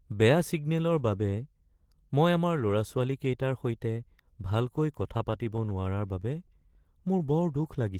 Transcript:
বেয়া ছিগনেলৰ বাবে মই আমাৰ ল’ৰা-ছোৱালীকেইটাৰ সৈতে ভালকৈ কথা পাতিব নোৱাৰাৰ বাবে মোৰ বৰ দুখ